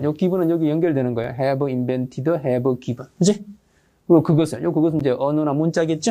요 기본은 여기 연결되는 거예요. have invented, have given, 그지? 그리고 그것을, 요 그것은 이제 언어나 문자겠죠?